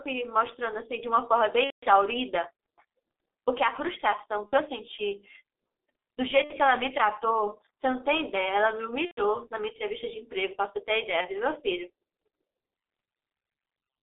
assim, mostrando assim de uma forma bem exaurida, porque a frustração eu senti, do jeito que ela me tratou, você não tem ideia, ela me humilhou na minha entrevista de emprego, pra você ter ideia, viu, meu filho?